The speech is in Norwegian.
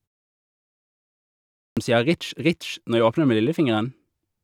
som sier ritsj, ritsj når jeg åpner det med lillefingeren?